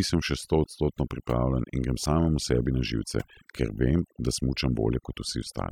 nisem še stoodstotno pripravljen in grem samemu sebi na živce, ker vem, da smučam bolje kot vsi ostali.